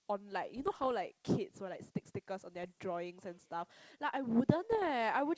on like you know how like kids were like stick stickers and then drawing and stuff like I wouldn't eh I would